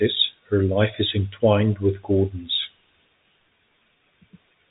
her life is entwined with Gordon's.